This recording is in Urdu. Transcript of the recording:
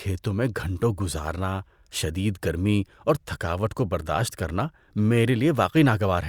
کھیتوں میں گھنٹوں گزارنا، شدید گرمی اور تھکاوٹ کو برداشت کرنا، میرے لیے واقعی ناگوار